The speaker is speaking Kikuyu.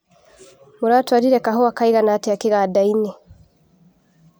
Mũratwarire kahũa kaigana atĩa kĩgandainĩ.